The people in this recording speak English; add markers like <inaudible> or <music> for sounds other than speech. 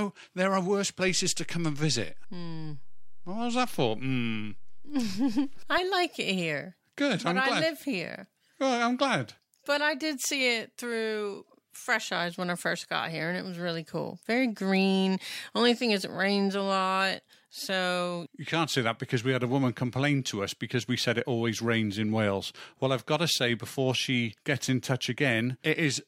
there are worse places to come and visit. Hmm. Well, what was that for? Hmm. <laughs> I like it here. Good. But I'm glad. I live here. Well, I'm glad. But I did see it through fresh eyes when I first got here, and it was really cool. Very green. Only thing is, it rains a lot. So you can't say that because we had a woman complain to us because we said it always rains in Wales. Well, I've got to say before she gets in touch again, it is